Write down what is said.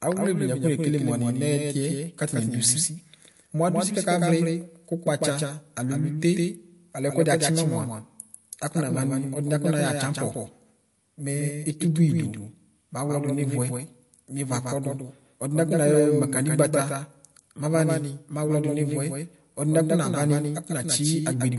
Awʋ leʋleni akɔ nekele mʋanɩ nɛɛdɩɛ katani dʋ usi mɔ adɔ usi kakavlɩ kʋ kpatsa alo ẹlote alo ɛtuɛdi atsima mʋa akɔnavani ɔdini akɔnayɔ atsapɔ mɛ ẹtʋguidʋ maxlɔ donivuɛ mɛ wʋe akɔdɔ ɔdini akɔnayɔ makanigbata mavani mawlɔ dɔnivʋe ɔdini akɔ navani afɔnatsi